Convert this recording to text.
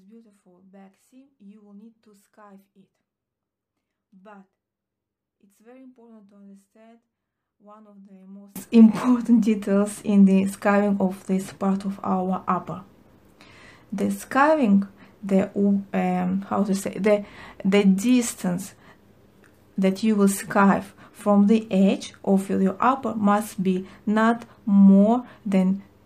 beautiful back seam you will need to skive it but it's very important to understand one of the most important details in the skiving of this part of our upper the skiving the um, how to say the the distance that you will skive from the edge of your upper must be not more than